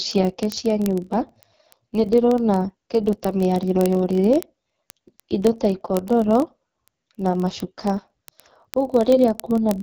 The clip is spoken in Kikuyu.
ciake cia nyũmba, nĩndĩrona kĩndũ ta mĩarĩro ya ũrĩrĩ, indo ta ikondoro na macuka. Ũguo rĩrĩa nguona